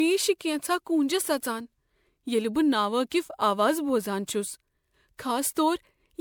ہمیشہٕ كینژھا كوٗنجس اژان ییلہ بہٕ ناوٲقف آوازٕ بوزان چھس، خاص طور